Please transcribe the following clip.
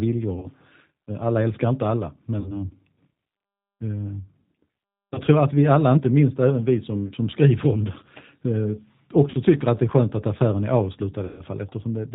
viljor. Och, Eh, alla älskar inte alla, men eh, eh, jag tror att vi alla, inte minst även vi som, som skriver om det, eh, också tycker att det är skönt att affären är avslutad fall eftersom det, det